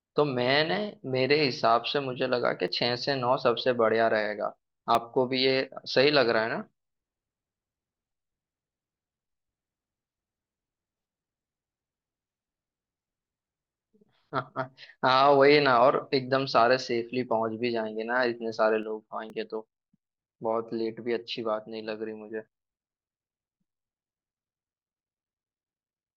तो मैंने मेरे हिसाब से मुझे लगा कि छह से नौ सबसे बढ़िया रहेगा आपको भी ये सही लग रहा है ना हाँ वही ना और एकदम सारे सेफली पहुंच भी जाएंगे ना इतने सारे लोग आएंगे तो बहुत लेट भी अच्छी बात नहीं लग रही मुझे